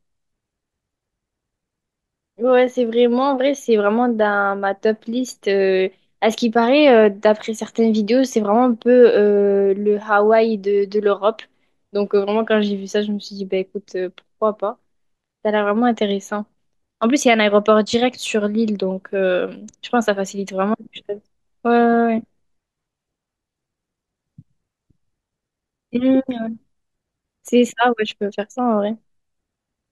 Ouais, c'est vraiment en vrai, c'est vraiment dans ma top list. euh, à ce qui paraît, euh, d'après certaines vidéos, c'est vraiment un peu euh, le Hawaï de, de l'Europe. Donc, euh, vraiment, quand j'ai vu ça, je me suis dit, bah écoute, euh, pourquoi pas? Ça a l'air vraiment intéressant. En plus, il y a un aéroport direct sur l'île, donc euh, je pense que ça facilite vraiment les choses. Ouais, ouais, ouais. Mhm, ouais. C'est ça, ouais, je peux faire ça en vrai.